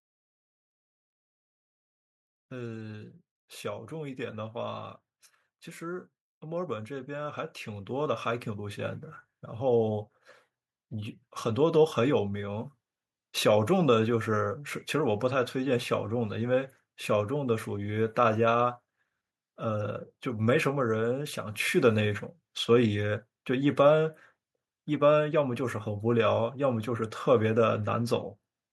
呃，小众一点的话，其实墨尔本这边还挺多的 hiking 路线的，然后你很多都很有名。小众的就是是，其实我不太推荐小众的，因为小众的属于大家，呃，就没什么人想去的那种，所以就一般一般，要么就是很无聊，要么就是特别的难走，